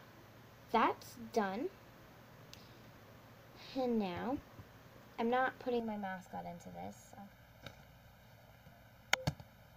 that's done. And now, I'm not putting my mascot into this. So.